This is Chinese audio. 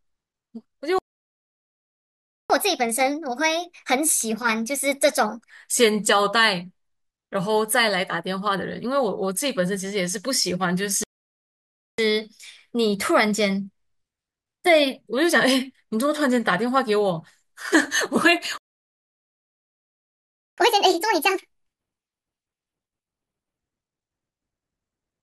我觉得我自己本身我会很喜欢，就是这种先交代，然后再来打电话的人，因为我我自己本身其实也是不喜欢，就是你突然间，对，我就想，哎，你怎么突然间打电话给我？我会我会先，哎，怎么你这样？